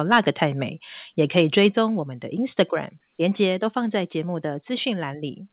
《辣个太美》，也可以追踪我们的 Instagram，连接都放在节目的资讯栏里。